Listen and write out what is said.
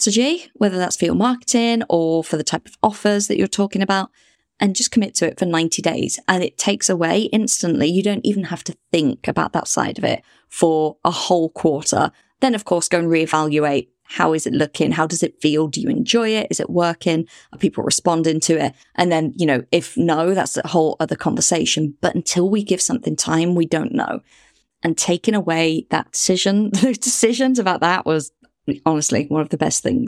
strategy, whether that's for your marketing or for the type of offers that you're talking about, and just commit to it for 90 days. And it takes away instantly. You don't even have to think about that side of it for a whole quarter. Then, of course, go and reevaluate how is it looking? How does it feel? Do you enjoy it? Is it working? Are people responding to it? And then, you know, if no, that's a whole other conversation. But until we give something time, we don't know. And taking away that decision, those decisions about that was honestly, one of the best things